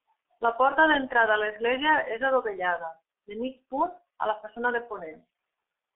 La porta d'entrada a l'església és adovellada, de mig punt, a la façana de ponent.